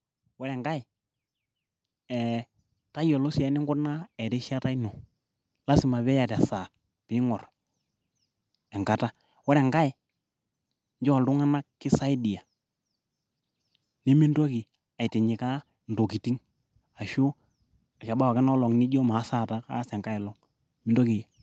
ore enkay tayiolo sii eninkunaa erishata ino, lasima piiyata esaa piingorr enkata, ore enkay njoo iltung'anak kisaidiyia nemintoki aitinyikaa intokitin ashu kebau ake ena olong nijo maas taata kaas enkay olong, mintoki